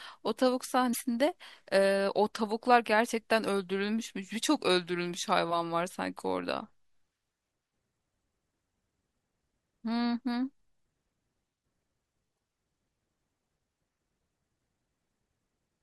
O tavuk sahnesinde e, o tavuklar gerçekten öldürülmüş mü? Birçok öldürülmüş hayvan var sanki orada. Hı hı.